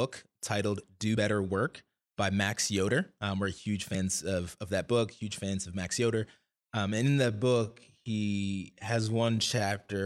book titled Do Better Work by Max Yoder. Um, we're huge fans of of that book, huge fans of Max Yoder. Um, and in that book, he has one chapter